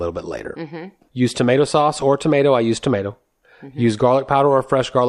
little bit later. Mm-hmm. Use tomato sauce or tomato. I use tomato. Mm-hmm. Use garlic powder or fresh garlic.